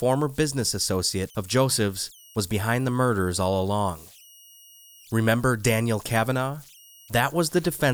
former business associate of Joseph's was behind the murders all along. Remember Daniel Kavanaugh? That was the defense's